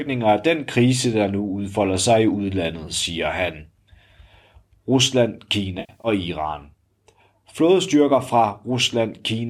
virkninger af den krise, der nu udfolder sig i udlandet, siger han. Rusland, Kina og Iran. Flådestyrker fra Rusland, Kina